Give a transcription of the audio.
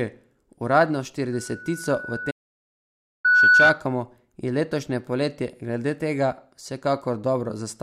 uradno štiridesetico v še čakamo in letošnje poletje je glede tega vsekakor dobro